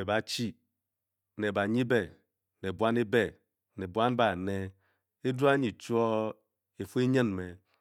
ya choob